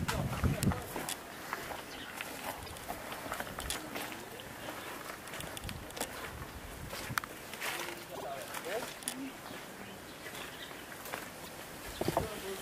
要要。